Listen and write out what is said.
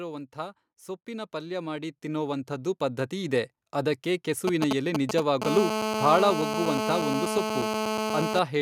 ಸೊಪ್ಪಿನ ಪಲ್ಯ ಮಾಡಿ ತಿನ್ನೋವಂಥದ್ದು ಪದ್ಧತಿ ಇದೆ ಅದಕ್ಕೆ ಕೆಸುವಿನ ಎಲೆ ನಿಜವಾಗಲೂ ಭಾಳ ಒಗ್ಗುವಂತಹ ಒಂದು ಸೊಪ್ಪು ಅಂತ